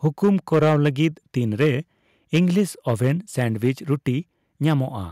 ᱦᱩᱠᱩᱢ ᱠᱚᱨᱟᱣ ᱞᱟᱹᱜᱤᱫ ᱛᱤᱱᱨᱮ ᱤᱝᱜᱞᱤᱥ ᱳᱵᱷᱮᱱ ᱥᱟᱱᱚᱰᱭᱩᱤᱡ ᱨᱩᱴᱤ ᱧᱟᱢᱚᱜᱼᱟ